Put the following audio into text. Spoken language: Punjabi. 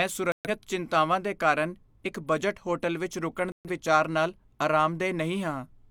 ਮੈਂ ਸੁਰੱਖਿਅਤ ਚਿੰਤਾਵਾਂ ਦੇ ਕਾਰਨ ਇੱਕ ਬਜਟ ਹੋਟਲ ਵਿੱਚ ਰੁਕਣ ਵਿਚਾਰ ਨਾਲ ਅਰਾਮਦੇਹ ਨਹੀਂ ਹਾਂ।